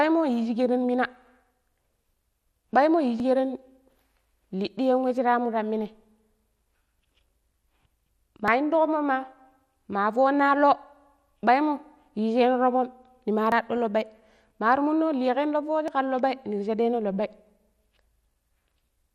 baimo yishi keren mina, baimo yishi keren laddi yan wushiramu taminai ma indukomoma, ma foona loo baimo yijeno tomon nimara addo loo bai mari monno likeno loo fooje kan bai nira shaden loo bai,